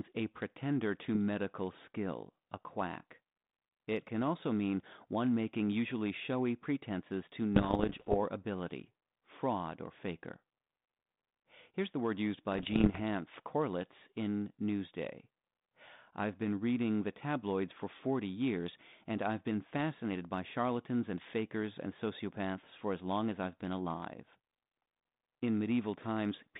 a pretender to medical skill, a quack. It can also mean one making usually showy pretenses to knowledge or ability, fraud or faker. Here's the word used by Jean Hanff Korelitz in Newsday. I've been reading the tabloids for 40 years, and I've been fascinated by charlatans and fakers and sociopaths for as long as I've been alive. In medieval times,